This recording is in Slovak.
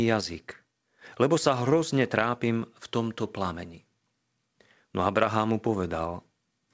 jazyk, lebo sa hrozne trápim v tomto plameni. No Abraham mu povedal,